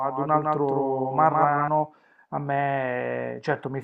ad un altro marrano, a me, certo, mi